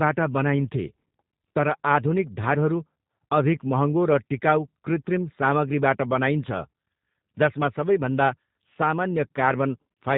बनाइन्थे, तर आधुनिक धारहरू अधिक महँगो र टिकाउ कृतिम सामग्रीबाट बनाइन्छ, जसमा सबैभन्दा सामान्य कार्बन